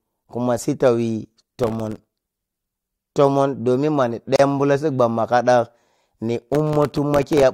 kuma tittouyi tomon, tomon domin mani dembulo si gwam ma ka ɗak ni ummo tumma kei